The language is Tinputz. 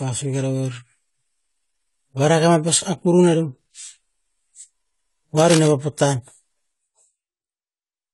pa sue ke ra oer, "varak ama peos akurun aru, hoa roniah pa potan".